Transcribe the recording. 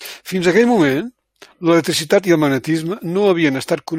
Fins aquell moment, l'electricitat i el magnetisme no havien estat